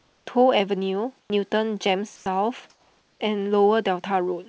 Toh Avenue Newton Gems South and Lower Delta Road